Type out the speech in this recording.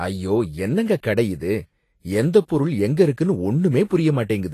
ஐயோ! என்னங்க கடை இது! எந்தப் பொருள் எங்க இருக்குனு ஒன்னுமே புரிய மாட்டேங்குது